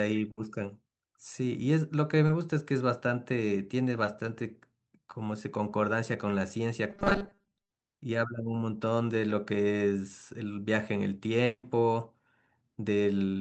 ahí buscan. Sí, y es lo que me gusta es que es bastante, tiene bastante como se concordancia con la ciencia actual. Y hablan un montón de lo que es el viaje en el tiempo, del,